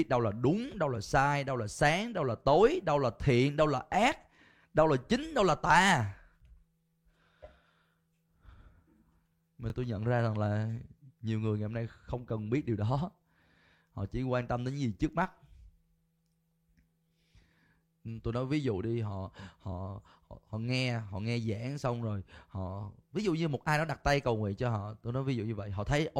đâu là đúng Đâu là sai Đâu là sáng Đâu là tối Đâu là thiện Đâu là ác Đâu là chính Đâu là tà Mà tôi nhận ra rằng là nhiều người ngày hôm nay không cần biết điều đó họ chỉ quan tâm đến gì trước mắt ừ, tôi nói ví dụ đi họ họ họ, họ nghe họ nghe giảng xong rồi họ ví dụ như một ai đó đặt tay cầu nguyện cho họ tôi nói ví dụ như vậy họ thấy